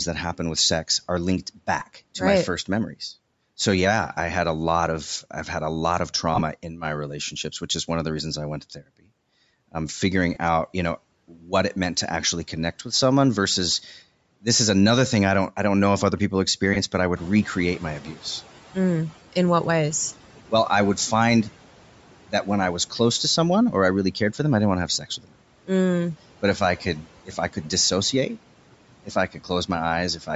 that happen with sex are linked back to right. my first memories. So yeah, I had a lot of, I've had a lot of trauma in my relationships, which is one of the reasons I went to therapy. Um, figuring out, you know, what it meant to actually connect with someone versus this is another thing I don't, I don't know if other people experience, but I would recreate my abuse. Mm, in what ways? Well, I would find that when I was close to someone or I really cared for them, I didn't want to have sex with them anymore. Mm. But if I could, if I could dissociate, if I could close my eyes, if I